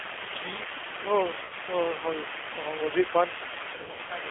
G oh oh how is how was it fun after a long time